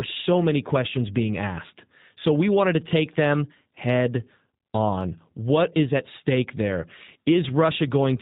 so many questions being asked. So we wanted to take them head on. What is at stake there? Is Russia going